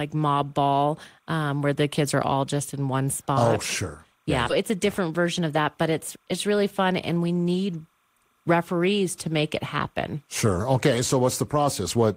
like mob ball, um, where the kids are all just in one oh, spot. Oh, sure. Yeah. it's a different version of that, but it's it's really fun, and we need referees to make it happen. Sure. Okay. So what's the process? What